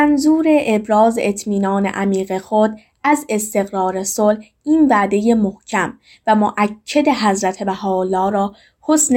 منظور ابراز اطمینان عمیق خود از استقرار صلح این وعده محکم و معکد حضرت بهاءالله را حسن